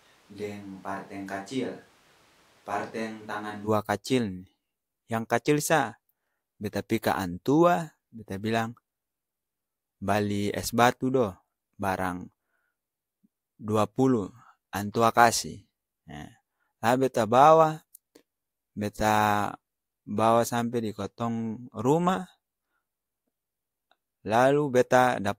deng parteng kacil, parteng tangan dua kacil ni yang kacil sa beta pi ka antua beta bilang, bali es batu do barang dua pulu, antua kasi ee la beta bawa, beta bawa sampe di kotong ruma, lalu beta dapa